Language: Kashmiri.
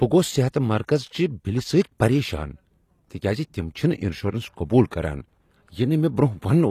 گوس صحت مرکزٕ چہ بلہ سۭتۍ پریشان تکیاز تم چھنہٕ انشورنس قبوٗل کران، یہ نہٕ مےٚ برٛونٛہہ ونٛنہٕ